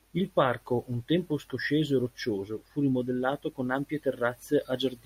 Il parco un tempo scosceso e roccioso fu rimodellato con ampie terrazze a giardino.